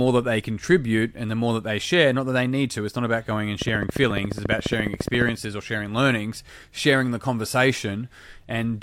more that they contribute and the more that they share, not that they need to, it's not about going and sharing feelings, it's about sharing experiences or sharing learnings, sharing the conversation and